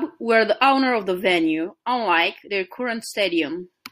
were the owner of the venue, unlike their current stadium.